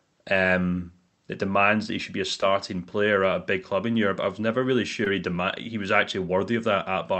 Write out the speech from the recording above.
um, that demands that he should be a starting player at a big club in Europe. I've never really sure he demand he was actually worthy of that at Bayern